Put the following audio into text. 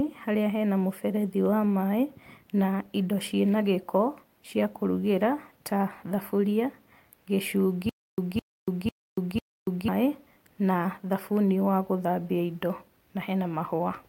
harĩa hena mũberethi wa maaĩ, na indo ciĩna gĩko, cia kũrugĩra, ta thuburia, gĩcungi, maaĩ, na thabuni wa gũthambia indo, na hena mahũa.